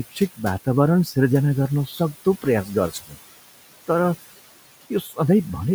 शैक्षिक वातावरण सिर्जना गर्न सक्दो प्रयास गर्छौँ तर यो सधैँ